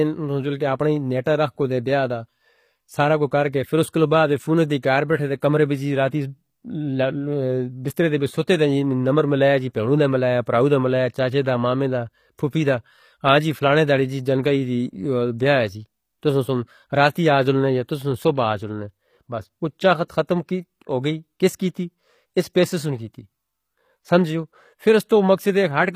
انہوں نے جُل کے اپنے نیٹہ رکھو دے دیا دا۔ سارا کو کر کے، پھر اس کے بعد فون دی کار بیٹھے دے کمرے بیجی راتیں بسترے دے سوٹے دے نمبر ملایا جی پاہنوں دا ملایا، پاہو دا ملایا، چاچے دا، مامے دا، پھپی دا، آج فلانے دا دی جی جنکائی دی بیایا سی۔ تسوں سن راتیں آج انہوں نے یا تسوں صبح آج انہوں نے۔ بس۔ اچھا خط ختم کیت ہو گئی۔ کس کیتی؟ اس پیسہ سن کیتی۔ سمجھیو؟ پھر اس تو مقصد ایک ہٹ